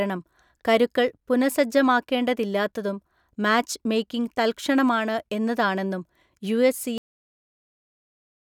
കാരണം കരുക്കൾ പുനഃസജ്ജമാക്കേണ്ടതില്ലാത്തതും മാച്ച് മേക്കിംഗ് തൽക്ഷണമാണ് എന്നതാണെന്നും യു.എസ്.സി.എഫ്.